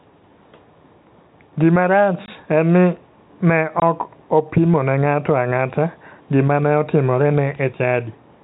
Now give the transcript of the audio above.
Gima rach en ni ne ok opimo ne ng'ato ang'ata gima ne otimorene e chadi.